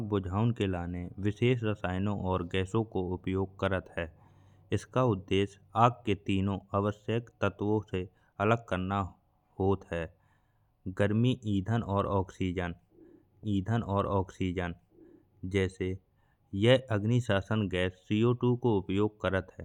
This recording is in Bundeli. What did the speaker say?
बुझाउन के लिए विशेष रासायनों और गैसों को प्रयोग करति है। इसका उद्देश्य आग के तीनों आवश्यक तत्व अलग करना होत है—गरमी, ईंधन और ऑक्सीजन। जैसे यह अग्निशमन गैस सी ओ टू को उपयोग करती है,